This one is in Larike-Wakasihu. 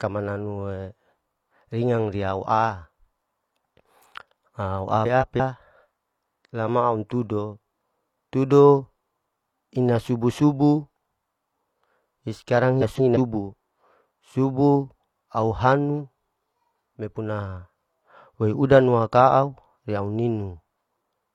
keamananmu ringan di aua. Aua pea, lama ontudo, tudo ina subuh subuh sekarang hina subuh, subuh au han mepuna weudan akaau riya au ninu,